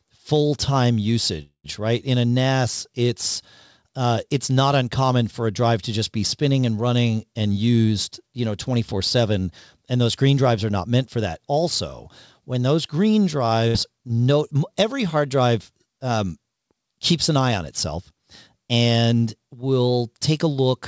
full time usage, right? In a NAS, it's uh, it's not uncommon for a drive to just be spinning and running and used, you know, twenty four seven. And those green drives are not meant for that. Also, when those green drives, note every hard drive um, keeps an eye on itself and will take a look